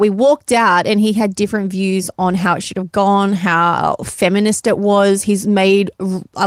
we walked out and he had different views on how it should have gone, how feminist it was. He's made a